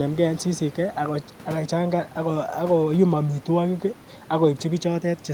nemgee National Council of Churches of Kenya ak koyum amitwogik ih ak koipchi bichotet